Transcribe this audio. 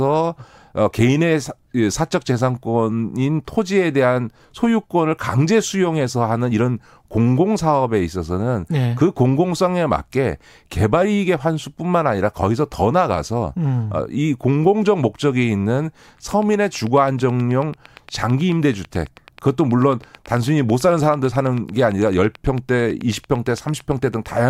어, 개인의 사, 예, 사적 재산권인 토지에 대한 소유권을 강제 수용해서 하는 이런 공공 사업에 있어서는 네. 그 공공성에 맞게 개발 이익의 환수뿐만 아니라 거기서 더 나가서 음. 어, 이 공공적 목적이 있는 서민의 주거 안정용 장기 임대 주택 그것도 물론 단순히 못 사는 사람들 사는 게 아니라 열평대 20평대, 30평대 등 다양한